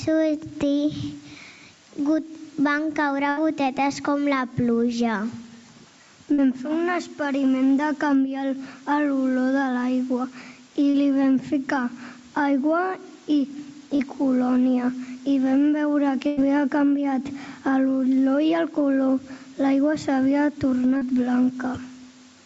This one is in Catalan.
sortir, van caure gotetes com la pluja. Vam fer un experiment de canviar l'olor de l'aigua i li vam ficar aigua i, i colònia i vam veure que havia canviat l'olor i el color. L'aigua s'havia tornat blanca.